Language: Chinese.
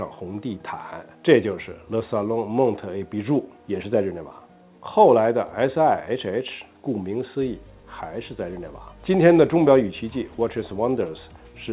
上红地毯，这就是勒萨隆 n t A B 柱，也是在日内瓦。后来的 S I H H，顾名思义还是在日内瓦。今天的钟表与奇迹，Watches Wonders。是